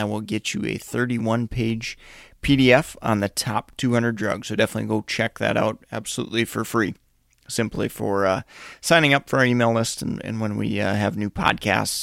will get you a 31 page PDF on the top 200 drugs. So definitely go check that out absolutely for free simply for uh, signing up for our email list and, and when we uh, have new podcasts